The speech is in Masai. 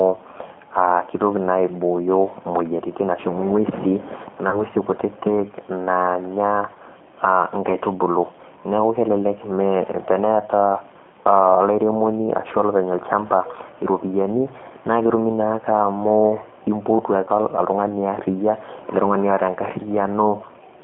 keitoki naa aiboyoo imoyiaritin ashuu oo ng'wesi kuna ng'wesi kutitik naanya inkaitubulu neeku kelelek teneyata olairemoni ashuu olopeny olchampa iropiyiani naa ketumii naa ake amu impotu ake oltung'ani aariya ele tung'ani oota enkarriyiano